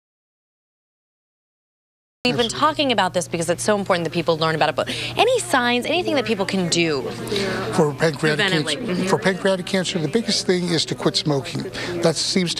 We've been talking about this because it's so important that people learn about it. But any signs, anything that people can do? For pancreatic, cancer, mm -hmm. for pancreatic cancer, the biggest thing is to quit smoking. That seems to